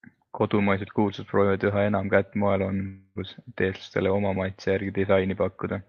Kodumaised kuulsused proovivad üha enam kätt moeloomingus, et eestlastele oma maitse järgi disaini pakkuda.